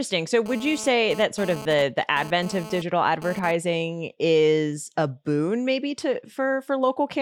Interesting. So would you say that sort of the the advent of digital advertising is a boon maybe to for for local